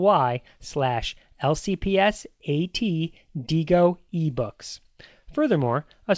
slash ebooks. Furthermore, a